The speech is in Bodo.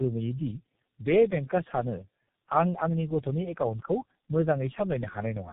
गोमोयो दि बे बेंकआ सानो आं आंनि गथ'नि एकाउन्टखौ मोजाङै सामलायनो हानाय नङा।